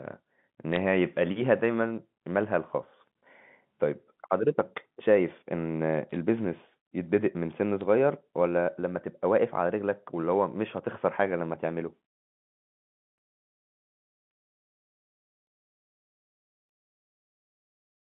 ان هي يبقى ليها دايما مالها الخاص طيب حضرتك شايف ان البيزنس يتبدأ من سن صغير ولا لما تبقى واقف على رجلك واللي هو مش هتخسر حاجة لما تعمله